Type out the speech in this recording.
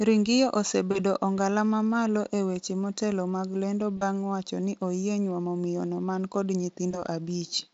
Ringio osebedo ongala mamalo e weche motelo mag lendo bang' wacho ni oyie nyuomo miyono man kod nyithindo abich